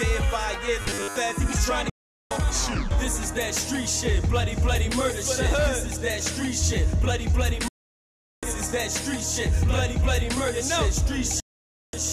dead five years, but the fact he was trying to This is that street shit, bloody, bloody murder shit. This is that street shit, bloody, bloody This is that street shit, bloody, bloody murder shit. Street shit,